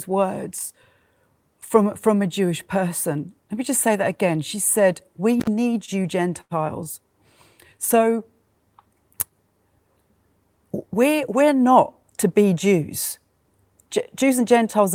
words from, from a Jewish person. Let me just say that again. She said, We need you Gentiles. So we're, we're not to be Jews Jews and Gentiles